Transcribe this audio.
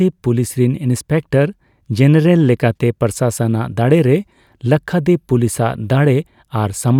police ᱨᱮᱱ inspector general ᱞᱮᱠᱟᱛᱮ ᱯᱨᱚᱥᱟᱥᱚᱠ ᱟᱜ ᱫᱟᱲᱮ ᱨᱮ ᱞᱟᱠᱠᱦᱟᱫᱤᱯ ᱯᱩᱞᱤᱥ ᱟᱜ ᱫᱟᱲᱮ ᱟᱨ